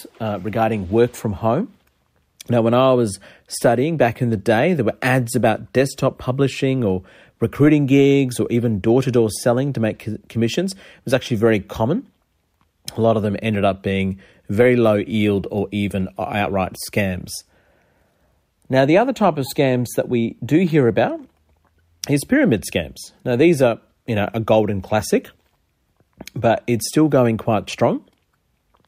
uh, regarding work from home. Now, when I was studying back in the day, there were ads about desktop publishing or recruiting gigs or even door to door selling to make commissions. It was actually very common. A lot of them ended up being very low yield or even outright scams. Now, the other type of scams that we do hear about is pyramid scams. Now, these are, you know, a golden classic, but it's still going quite strong.